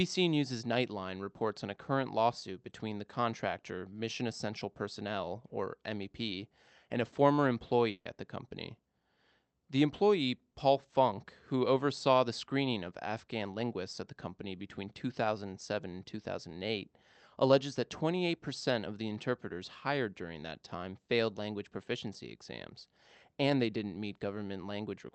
ABC News' Nightline reports on a current lawsuit between the contractor, Mission Essential Personnel, or MEP, and a former employee at the company. The employee, Paul Funk, who oversaw the screening of Afghan linguists at the company between 2007 and 2008, alleges that 28% of the interpreters hired during that time failed language proficiency exams, and they didn't meet government language